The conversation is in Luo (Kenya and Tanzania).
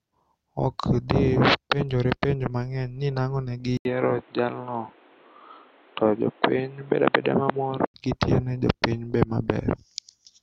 okdhi penjore penjo mang'eny ni nang'o negiyiero jalno tojopiny bedabeda maber to gitio ne jopiny maber.